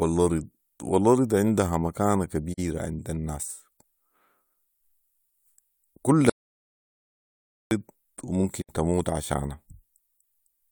والارض والارض عندها مكانه كبيره عند الناس كل الارض وممكن تموت عشانها